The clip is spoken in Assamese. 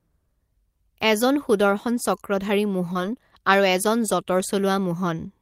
এজন সুদৰ্শন চক্ৰধাৰী মোহন আৰু এজন যঁতৰ চলোৱা মোহন।